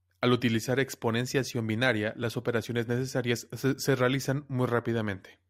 Al utilizar exponenciación binaria las operaciones necesarias se realizan muy rápidamente.